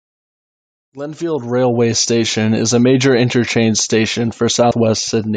Glenfield railway station is a major interchange station for South-West Sydney.